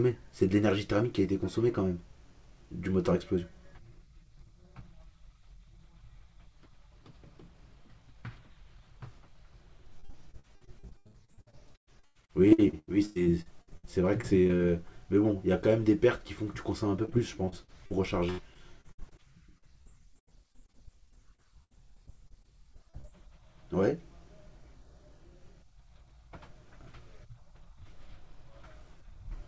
C'est de l'énergie thermique qui a été consommée quand même, du moteur à explosion. Oui, oui, c'est c'est vrai que c'est. euh, Mais bon, il y a quand même des pertes qui font que tu consommes un peu plus, je pense, pour recharger. Ouais.